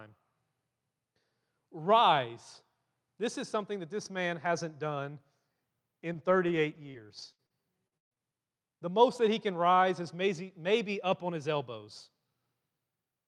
Rise. This is something that this man hasn't done in 38 years. The most that he can rise is maybe up on his elbows.